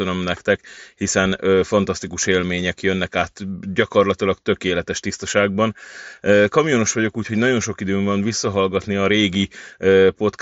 nektek, hiszen fantasztikus élmények jönnek át gyakorlatilag tökéletes tisztaságban. Kamionos vagyok, úgyhogy nagyon sok időm van visszahallgatni a régi